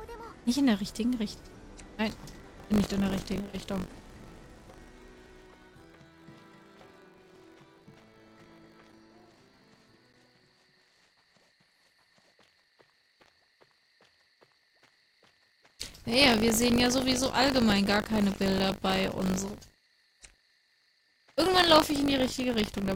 Nicht in der richtigen Richtung. Nein, nicht in der richtigen Richtung. Naja, wir sehen ja sowieso allgemein gar keine Bilder bei uns. Irgendwann laufe ich in die richtige Richtung, da